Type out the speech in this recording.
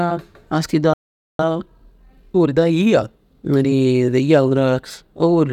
aski daa ôwel dir daa îyi yaag owel